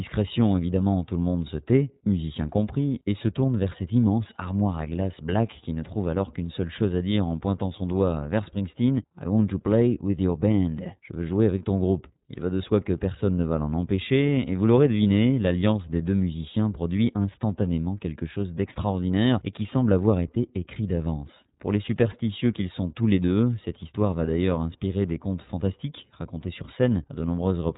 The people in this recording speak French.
discrétion, évidemment, tout le monde se tait, musicien compris, et se tourne vers cette immense armoire à glace black qui ne trouve alors qu'une seule chose à dire en pointant son doigt vers Springsteen, I want to play with your band. Je veux jouer avec ton groupe. Il va de soi que personne ne va l'en empêcher, et vous l'aurez deviné, l'alliance des deux musiciens produit instantanément quelque chose d'extraordinaire et qui semble avoir été écrit d'avance. Pour les superstitieux qu'ils sont tous les deux, cette histoire va d'ailleurs inspirer des contes fantastiques racontés sur scène à de nombreuses